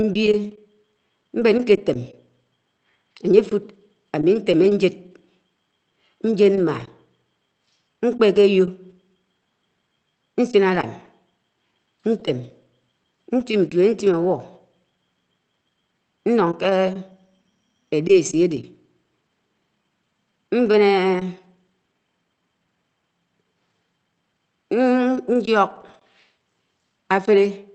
m̃bie, m̃ben ñketém, ãnye ãfud, nteme ñjed, ñjed m̃ma, m̃kpeké ãyo̱, ñsin ãlan, ñtim ñtue, ñti awo ñnoh ké alesi ãde, ñjior afele